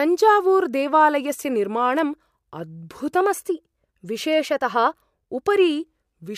तञ्जावूर्देवालयस्य निर्माणम् अद्भुतम् अस्ति, विशेषतः उपरि